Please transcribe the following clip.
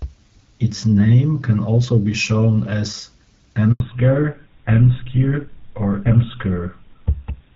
Its name can also be shown as Em-sger, Emskir or Emskyr.